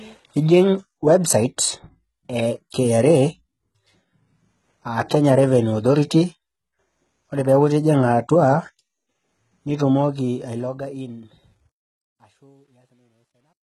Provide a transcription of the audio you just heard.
Ijing website e KRA aa Kenya Revenue Authority ore piaku itijinga atua pitumoki ai loga in ashu ias entoki naji sign